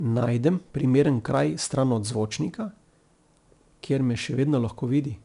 Najdem primeren kraj stran od zvočnika, kjer me še vedno lahko vidi.